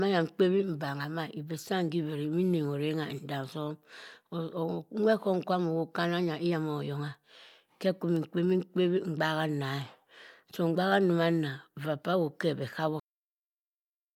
manya nkpebhi mbangha ma eh. ibi sam hibhuri. imin nnegho orengha nsa osom. owwerghom kwan owop khamaya nya iyamoyoyongha e. Khe kwi imin kpehbi imin nkpebhi mgbaha anna e. Ngbaha njoma anna vaa pah wop khe beh gbab